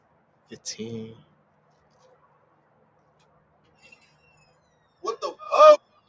15 What the fuck?